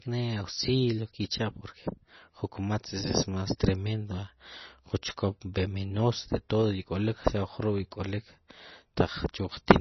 nee auxilio qui cha' porque jun kmatz es mas tremendo jun chkop venenoso todo y k'olik saber jurb' ik'olik taq chu wuq